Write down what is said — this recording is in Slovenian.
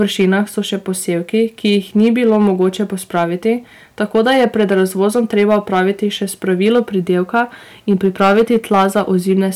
površinah so še posevki, ki jih ni bilo mogoče pospraviti, tako da je pred razvozom treba opraviti še spravilo pridelka in pripraviti tla za ozimne